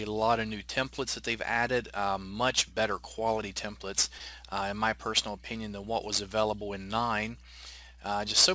lot of new templates that they've added, um, much better quality templates uh, in my personal opinion than what was available in 9. Uh, just so